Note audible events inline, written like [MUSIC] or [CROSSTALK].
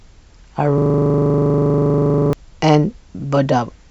Aruna and [UNINTELLIGIBLE]